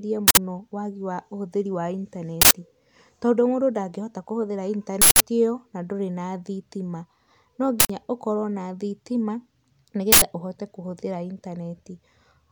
mũno wagi wa ũhũthĩri wa intaneti tondũ mũndũ ndangĩhota kũhũthĩra intaneti ĩyo na ndũrĩ na thitima no nginya ũkorwo na thitima no getha ũhote kũhũthĩra i intaneti